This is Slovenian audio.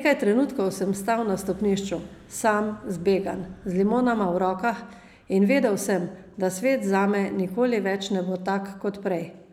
Nekaj trenutkov sem stal na stopnišču, sam, zbegan, z limonama v rokah, in vedel sem, da svet zame nikoli več ne bo tak kot prej.